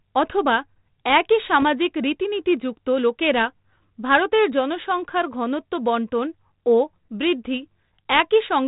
অথবা একই সামাজিক রীতিনীতি যুক্ত লোকেরা ভারতের জনসংখ্যার ঘনত্ব বণ্টন ও বৃদ্ধি একইসঙ্গে